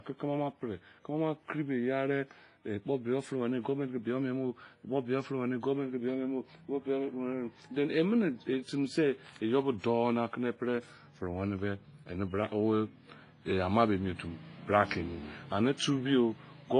ka kala owo ma pre, kala owo ma kiri no iye are ekpo bo fere wene goverment ben mu o ekpo bo fere wene goverment ben mu o then emene e timi se yo dou na ke pre fere wene bc ene bra, a ama be emi otu bra ke emi ene tu bi yo